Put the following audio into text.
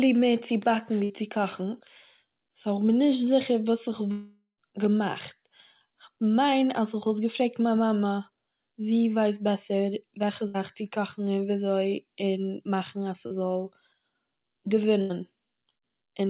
ליב מער צו באקן וואו צו קאכן סאו איך בין נישט זיכער וואס איך וואלט געמאכט איך מיין אז איך וואלט געפרעגט מיין מאמע זי ווייסט בעסער וועלכע זאך צו קאכן און וואו אזוי און מאכן אז ס'זאל געווינען און